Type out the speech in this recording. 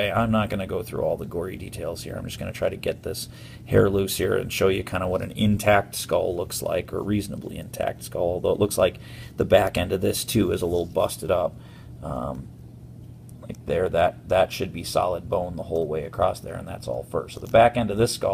I'm not going to go through all the gory details here. I'm just going to try to get this hair loose here and show you kind of what an intact skull looks like, or reasonably intact skull, although it looks like the back end of this too is a little busted up. Um, like there, that, that should be solid bone the whole way across there, and that's all fur. So the back end of this skull